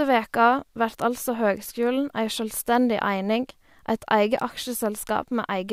veke av vert altså høgskulen ei sjølvstendig eining, eit eige aksjeselskap med eige